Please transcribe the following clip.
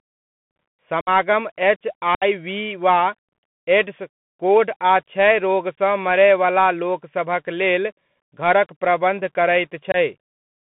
समागम एच.आइ.वी वा एड्स, कोढ़ आ क्षय रोगसँ मरयवला लोकसभक लेल घरक प्रबन्ध करैत छै।